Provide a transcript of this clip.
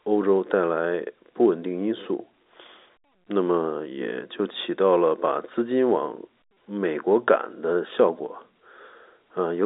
欧洲带来不稳定因素，那么也就起到了把资金往美国赶的效果。呃，尤